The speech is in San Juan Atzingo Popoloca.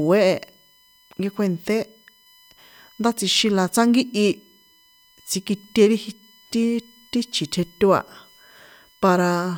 tjo̱é e, nkekuènṭé, ndá tsjixin la tsánkíhi, tsjikite ri ji ti chi̱ tjeto a, para- a,